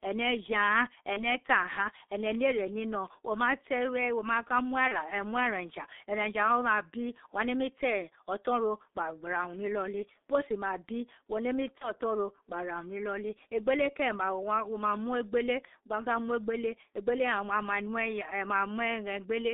ene je aghan ene ta aghan ene je aghan ene ta aghan ene ne ene ni noron o ma wo ma ka mu erenja erenji we ma bi wo wa nemi oton no gba ra urun ni ilolo iposi ma bi, wo nemi oton ro gba ra urun ni iloli, egbele keren wo ma mu egbele gin wo wino gha mu egbele egbele ghan aghan ma mu eghen egbele